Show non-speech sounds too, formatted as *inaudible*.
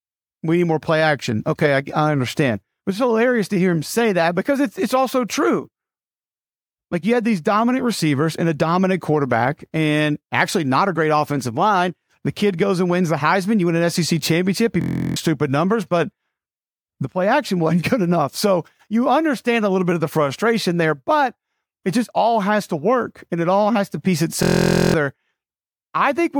we need more play action. Okay, I, I understand. It's hilarious to hear him say that because it's it's also true. Like you had these dominant receivers and a dominant quarterback, and actually not a great offensive line. The kid goes and wins the Heisman. You win an SEC championship. He stupid numbers, but the play action *laughs* wasn't good enough. So you understand a little bit of the frustration there, but it just all has to work and it all has to piece itself together. I think